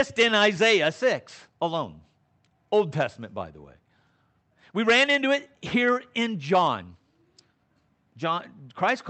just in Isaiah 6 alone, Old Testament, by the way. We ran into it here in John. John Christ